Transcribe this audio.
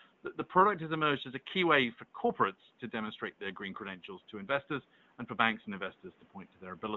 The product has emerged as a key way for corporates to demonstrate their green credentials to investors and for banks and investors to point to their ability